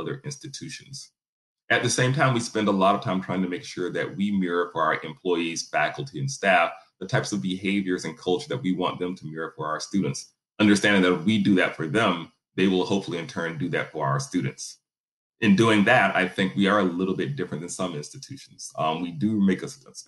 other institutions. At the same time, we spend a lot of time trying to make sure that we mirror for our employees, faculty, and staff the types of behaviors and culture that we want them to mirror for our students, understanding that if we do that for them, they will hopefully in turn do that for our students in doing that, I think we are a little bit different than some institutions. Um, we do make us spend